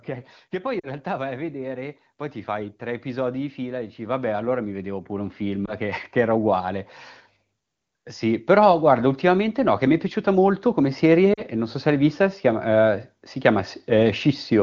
ok? Che poi in realtà vai a vedere, poi ti fai tre episodi di fila e dici, vabbè, allora mi vedevo pure un film che, che era uguale. Sì, però guarda, ultimamente no, che mi è piaciuta molto come serie, e non so se l'hai vista, si chiama, eh, si chiama eh, Scissione.